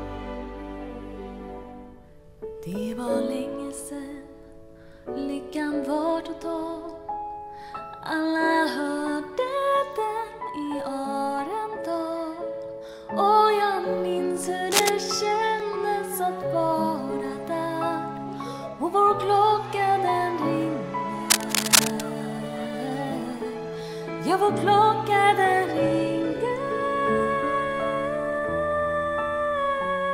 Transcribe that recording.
Det var länge sen lyckan var total. Alla hörde den i Arendal och jag minns hur det kändes att vara Ja, vår klocka den ringde